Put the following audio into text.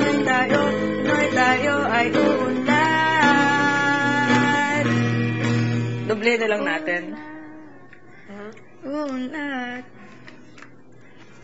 tayo, Pinoy tayo ay uunlad. Doble na lang natin. Uunlad.